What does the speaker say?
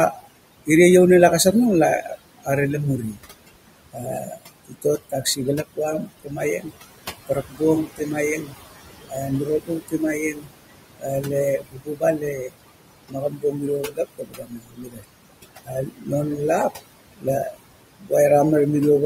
iouna la agosornung la muri. titot tatak sisigalap buam, temaieng la parakbuong, temaieng irobu temaieng ale buboba le, magimabuo mirie pagaep ga buga migat. E lon lap la buaira ara mirio